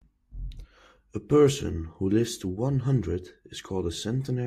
A person who lives to one hundred is called a centenary